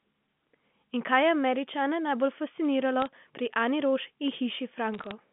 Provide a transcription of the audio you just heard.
In kaj je Američane najbolj fasciniralo pri Ani Roš in Hiši Franko?